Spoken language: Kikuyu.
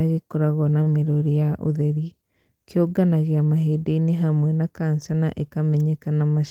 gĩkoragwo na mĩrũri ya ũtheri kĩĩũnganagia mahĩndĩ-inĩ hamwe na kanca na ĩkamenyeka na